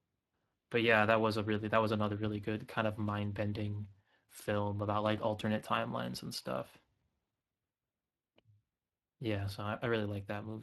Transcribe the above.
But yeah, that was a really that was another really good kind of mind-bending film about like alternate timelines and stuff. Yeah, so I, I really like that